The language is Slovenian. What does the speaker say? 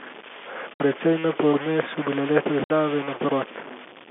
Precej naporne so bile le priprave na porod.